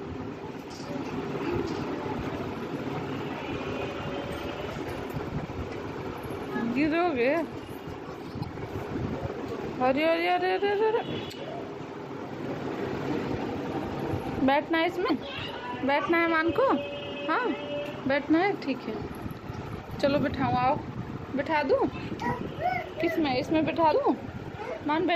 गिरोगे अरे अरे अरे अरे अरे अरे बैठना है इसमें बैठना है मान को हाँ बैठना है ठीक है चलो बैठाऊँ आओ बैठा दूँ किस इसमें बैठा दूँ मान